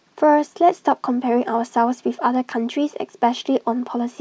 first let's stop comparing ourselves with other countries especially on policy